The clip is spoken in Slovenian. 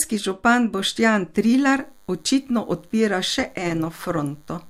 župan Boštjan Trilar očitno odpira še eno fronto.